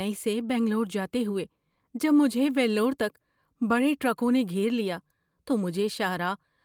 سے بنگلور جاتے ہوئے جب مجھے ویلور تک بڑے ٹرکوں نے گھیر لیا تو مجھے شاہراہ